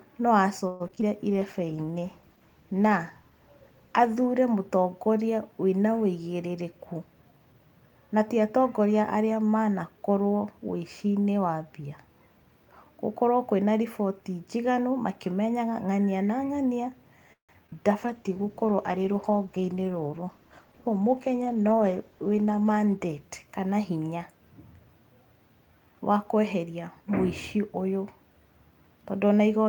no acokire irebebe-inĩ na athure mũtongoria wĩna ũigĩrĩrĩku, na ti atongoria arĩa manakorwo ũici-inĩ wa mbia. Gũkorwo kwĩna riboti njiganu, makĩmenyaga ng'ania na ng'ania ndabatie gũkorwo rũhonge-inĩ rũrũ. Koguo Mũkenya nowe wĩna mandate kana hinya wa kweheria mũici ũyũ, tondũ ona igoti